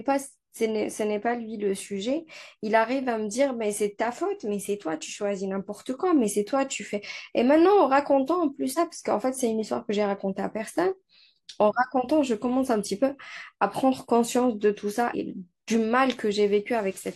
pas, ce n'est, ce n'est pas lui le sujet, il arrive à me dire, mais c'est ta faute, mais c'est toi, tu choisis n'importe quoi, mais c'est toi, tu fais. Et maintenant, en racontant en plus ça, parce qu'en fait, c'est une histoire que j'ai racontée à personne, en racontant, je commence un petit peu à prendre conscience de tout ça et du mal que j'ai vécu avec cette